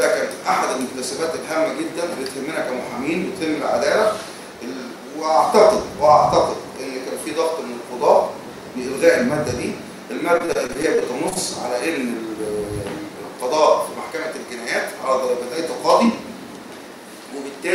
ده كان احد المكتسبات الهامه جدا اللي تهمنا كمحامين وتهم العداله واعتقد واعتقد ان كان في ضغط من القضاه بالغاء الماده دي الماده اللي هي بتنص على ان القضاء في محكمه الجنايات على درجتي تقاضي وبالتالي